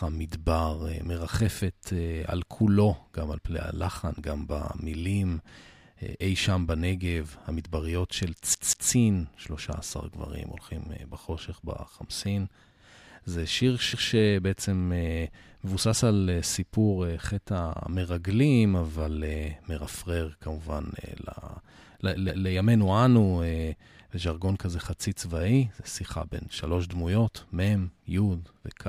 המדבר אה, מרחפת אה, על כולו, גם על פני הלחן, גם במילים. אי שם בנגב, המדבריות של צין, 13 גברים הולכים בחושך בחמסין. זה שיר שבעצם מבוסס על סיפור חטא המרגלים, אבל מרפרר כמובן ל... ל... לימינו אנו, ז'רגון כזה חצי צבאי, זה שיחה בין שלוש דמויות, מ', י' וכ'.